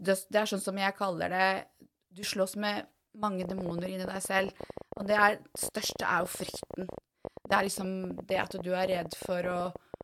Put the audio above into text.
det, er sånn som jeg kaller det Du slåss med mange demoner inni deg selv, og det, er, det største er jo frykten. Det er liksom det at du er redd for å,